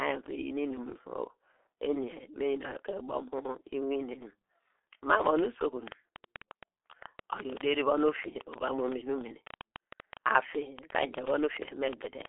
yor kre iyin inum nu eva me yon neke ubo mu inwin neni man mu ohu usokun oyi oderi von ofinye ova mo mene umene, afin ka eni evon ofinye eva me gbede,